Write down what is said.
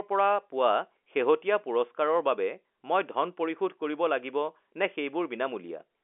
পৰা পোৱা শেহতীয়া পুৰস্কাৰৰ বাবে মই ধন পৰিশোধ কৰিব লাগিব নে সেইবোৰ বিনামূলীয়া?